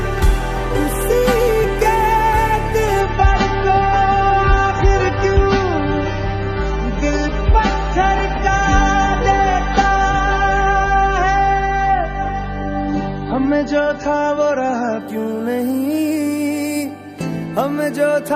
हमें जो था वो रहा क्यों नहीं हमें जो था